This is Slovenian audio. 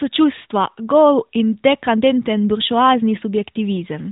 so čustva, gol in dekadenten buržoazni subjektivizem.